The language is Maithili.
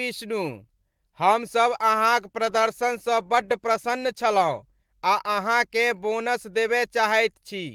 विष्णु, हमसभ अहाँक प्रदर्शनसँ बड्ड प्रसन्न छलहुँ आ अहाँकेँ बोनस देबय चाहैत छी।